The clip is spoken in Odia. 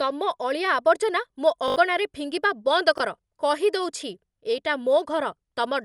ତମ ଅଳିଆଆବର୍ଜନା ମୋ ଅଗଣାରେ ଫିଙ୍ଗିବା ବନ୍ଦ କର, କହିଦଉଛି । ଏଇଟା ମୋ' ଘର, ତମ